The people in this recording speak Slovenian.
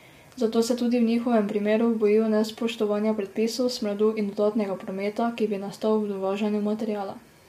Zato se tudi v njihovem primeru bojijo nespoštovanja predpisov, smradu in dodatnega prometa, ki bi nastal ob dovažanju materiala.